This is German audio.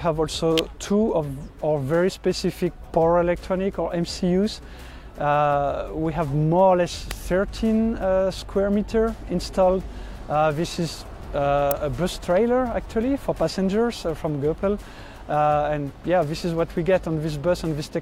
have also two of our very specific power electronic or MCUs Uh, we have more or less 13 uh, square meter installed. Uh, this is uh, a bus trailer actually for passengers uh, from Göppel. and yeah, this is what we get on this bus and this